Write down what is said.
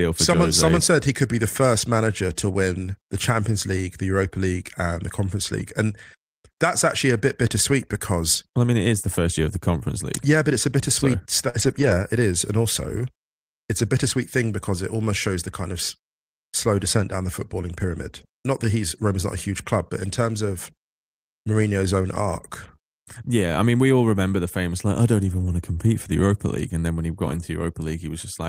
deal for someone. Jose. Someone said he could be the first manager to win the Champions League, the Europa League, and the Conference League, and that's actually a bit bittersweet because. Well, I mean, it is the first year of the Conference League. Yeah, but it's a bittersweet. So. It's a, yeah, it is, and also it's a bittersweet thing because it almost shows the kind of s- slow descent down the footballing pyramid. Not that he's Roma's not a huge club, but in terms of Mourinho's own arc, yeah, I mean, we all remember the famous like, "I don't even want to compete for the Europa League," and then when he got into Europa League, he was just